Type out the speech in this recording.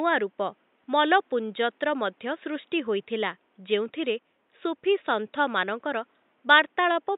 ନୂଆ ରୂପ 'ମଲପୁଂଜତ୍‌'ର ମଧ୍ୟ ସୃଷ୍ଟି ହୋଇଥିଲା, ଯେଉଁଥିରେ ସୁଫି ସନ୍ଥମାନଙ୍କର ବାର୍ତ୍ତାଳାପ